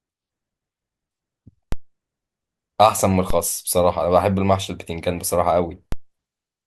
أحسن من الخاص بصراحة أنا بحب المحشي البتنجان بصراحة قوي